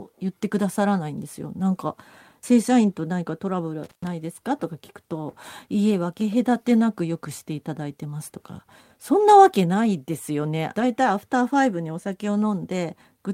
を言ってくださらないんですよ。なんか正社員と何かトラブルないですかとか聞くと、家分け隔てなくよくしていただいてますとか、そんなわけないですよね。だいたいアフターファイブにお酒を飲んで、愚